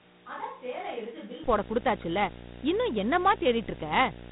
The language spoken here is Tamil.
அதான் சேல எடுத்து பில் போடக் குடுத்தாச்சுல்ல, இன்னும் என்னம்மாத் தேடிட்டு இருக்க?